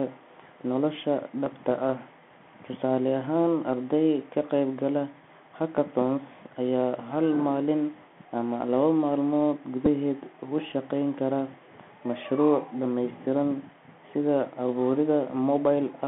nolosha dhabta ah. Tusaale ahaan, arday ka qayb gala hackathon ayaa hal maalin ama laba maalmood gudaheed ugu shaqayn kara mashruuc dhameystiran sida abuuridda mobile